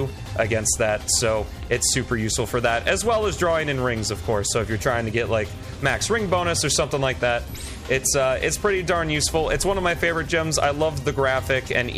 against that, so it's super useful for that, as well as drawing in rings, of course. So if you're trying to get like max ring bonus or something like that, it's uh, it's pretty darn useful. It's one of my favorite gems. I love the graphic, and